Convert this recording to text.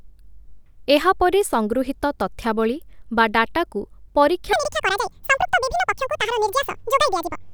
ଏହା ପରେ ସଂଗୃହୀତ ତଥ୍ୟାବଳୀ ବା ଡାଟାକୁ ପରୀକ୍ଷା-ନିରୀକ୍ଷା କରାଯାଇ, ସମ୍ପୃକ୍ତ ବିଭିନ୍ନ ପକ୍ଷଙ୍କୁ ତାହାର ନିର୍ଯ୍ୟାସ ଯୋଗାଇ ଦିଆଯିବ ।